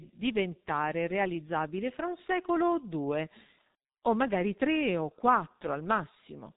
diventare realizzabile fra un secolo o due, o magari tre o quattro al massimo.